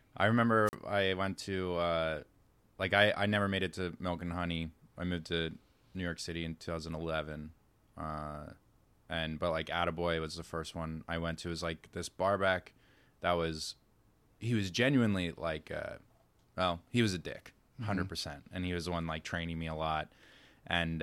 I remember I went to, uh, like, I, I never made it to Milk and Honey. I moved to New York City in 2011. Uh, and but like Attaboy was the first one I went to. It was like this barback that was he was genuinely like uh, well he was a dick 100 mm-hmm. percent and he was the one like training me a lot and